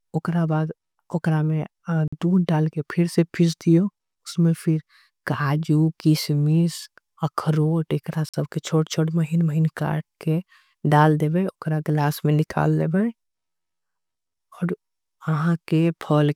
उक्रा बाद उक्रा में दून डाल के फिर। से पीस दियो उसमें फिर काजू, कीसमीस, अखरोट एकरा। सबके छोट छोट महिन महिन काट के डाल देवें उक्रा गलास। में लिकाल देवें। और हांके फौल